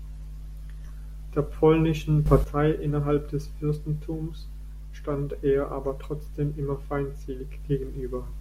Der polnischen Partei innerhalb des Fürstentums stand er aber trotzdem immer feindselig gegenüber.